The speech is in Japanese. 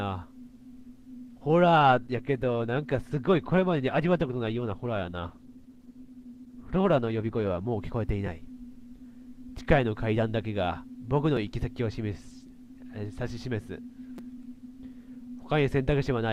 な。ホラーやけど、なんかすごいこれまでに味わったことないようなホラーやな。フローラの呼び声はもう聞こえていない。地下への階段だけが僕の行き先を示す、指し示す。他に選択肢はな